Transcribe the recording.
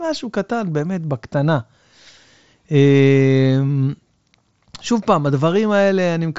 משהו קטן, באמת, בקטנה. אמ, שוב פעם, הדברים האלה, אני